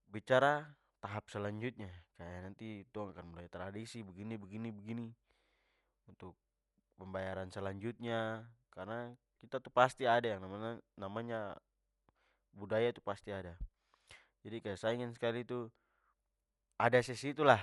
bicara tahap selanjutnya. Kaya nanti tong akan mulai tradisi begini, begini, begini, untuk pembayaran selanjutnya, karna kita tu pasti ada yang nama namanya- budaya itu pasti ada. Jadi kaya sa ingin skali tu, ada sesi itu lah.